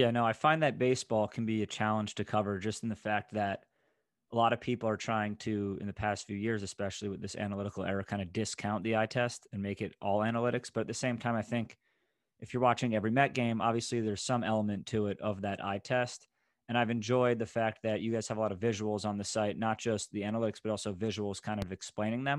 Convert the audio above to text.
yeah no i find that baseball can be a challenge to cover just in the fact that a lot of people are trying to in the past few years especially with this analytical era kind of discount the eye test and make it all analytics but at the same time i think if you're watching every met game obviously there's some element to it of that eye test and i've enjoyed the fact that you guys have a lot of visuals on the site not just the analytics but also visuals kind of explaining them